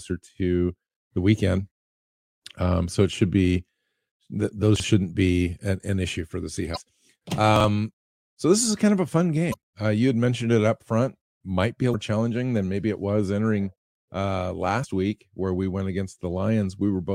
to the weekend. Um, so it should be th- those shouldn't be an, an, issue for the Seahawks. Um, so this is kind of a fun game. Uh, you had mentioned it up front, might be a more challenging than maybe it was entering uh, last week where we went against the Lions. We were both